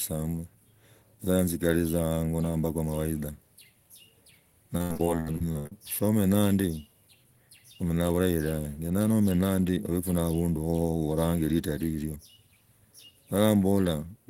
mulaisamu nza nzigalie tza hanya nambati mawaidha nambola nna somenya ndi omenyaa bulahi dabe, kenyaa nomenyaa ndi obako na abundu hoho wa olange lataa lilia mala embalaa